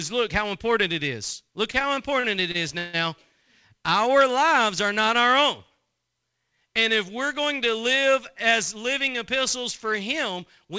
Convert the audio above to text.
look how important it is. Look how important it is now. Our lives are not our own. And if we're going to live as living epistles for Him, we